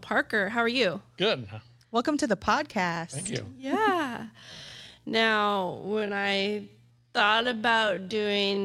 Parker. How are you? Good. Welcome to the podcast. Thank you. Yeah. now, when I thought about doing